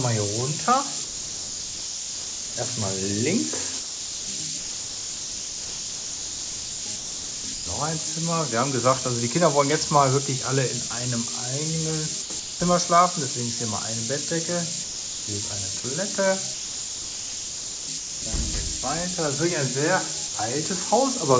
mal hier runter. Erstmal links. Hier ist noch ein Zimmer. Wir haben gesagt, also die Kinder wollen jetzt mal wirklich alle in einem eigenen Zimmer schlafen, deswegen ist hier mal eine Bettdecke. Hier ist eine Toilette. Dann geht's weiter. Das ist wirklich ein sehr altes Haus, aber